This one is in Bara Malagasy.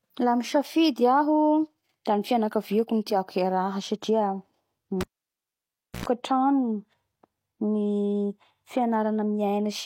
La misafidy iaho da ny fianakaviako ny tiako eraa satria atokatrano ny fianarana miaina sy